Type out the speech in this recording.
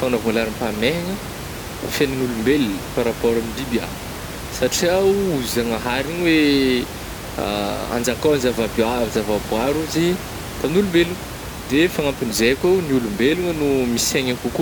fagnaovana laharam-pahamehagna, fiaignan'olombel par rapport amin'ny biby hafa satria oh, ozy zagnahary igny hoe anjakao zava-bi- zava-boary ozy ih tamin'ny olombelogna, de fagnampin'izay kô oh, ny olombelogna no misaigna kokoa